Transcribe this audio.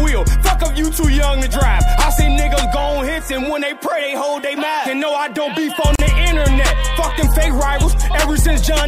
wheel. Fuck up, you too young to drive. I see niggas gon' hits and when they pray, they hold they mouth. And no, I don't beef on the internet. Fuck them fake rivals. Ever since John